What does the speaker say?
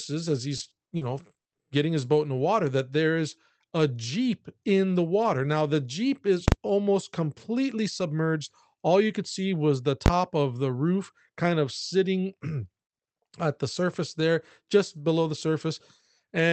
as he's, you know, getting his boat in the water that there is a Jeep in the water. Now, the Jeep is almost completely submerged. All you could see was the top of the roof kind of sitting at the surface there, just below the surface.